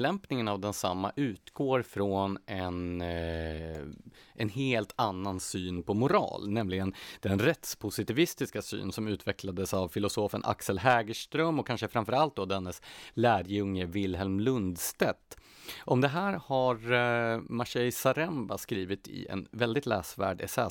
tillämpningen av densamma utgår från en, eh, en helt annan syn på moral, nämligen den rättspositivistiska syn som utvecklades av filosofen Axel Hägerström och kanske framförallt då dennes lärjunge Wilhelm Lundstedt. Om det här har eh, Marseille Saremba skrivit i en väldigt läsvärd essä